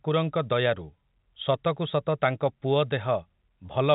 ଦୟାରୁ, ସତକୁ ସତ ତାଙ୍କ ପୁଅ ଦେହ, ଭଲ